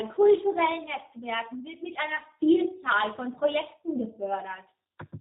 kulturellen Netzwerken wird mit einer Vielzahl von Projekten gefördert.